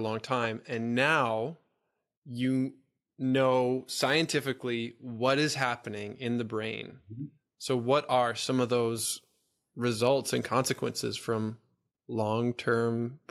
long time. And now you know scientifically what is happening in the brain. Mm-hmm. So, what are some of those results and consequences from long term